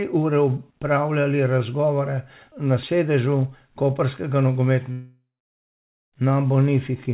ure opravljali razgovore na sedežu koprskega nogometnega na Bonifiki.